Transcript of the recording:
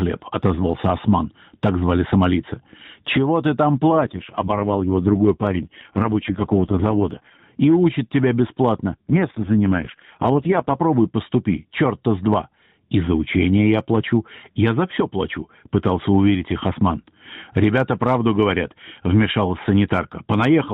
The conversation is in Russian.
хлеб», — отозвался Осман, так звали сомалийца. «Чего ты там платишь?» — оборвал его другой парень, рабочий какого-то завода. И учат тебя бесплатно. Место занимаешь. А вот я попробуй поступи. Черт-то с два. И за учение я плачу. Я за все плачу», — пытался уверить их Осман. «Ребята правду говорят», — вмешалась санитарка. «Понаехало